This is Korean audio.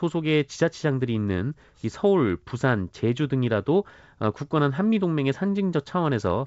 소속의 지자체장들이 있는 이 서울, 부산, 제주 등이라도 어, 굳건한 한미 동맹의 상징적 차원에서